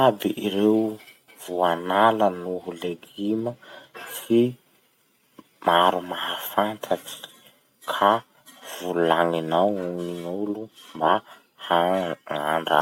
iaby ireo voanala noho leguma tsy maro mahafantatsy ka volagninao amy gn'olo mba hagna- hagnandra